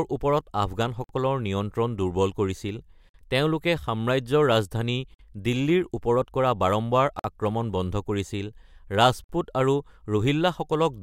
ওপৰত আফগানসকলৰ নিয়ন্ত্ৰণ দুৰ্বল কৰিছিল, তেওঁলোকে সাম্ৰাজ্যৰ ৰাজধানী দিল্লীৰ ওপৰত কৰা বাৰম্বাৰ আক্ৰমণ বন্ধ কৰিছিল, ৰাজপুত আৰু ৰোহিল্লাসকলক